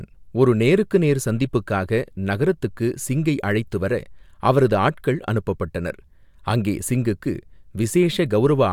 ஒரு நேருக்கு நேர் சந்திப்புக்காக நகரத்துக்கு சிங்கை அழைத்து வர அவரது ஆட்கள் அனுப்பப்பட்டனர், அங்கே சிங்குக்கு விசேஷ கௌரவ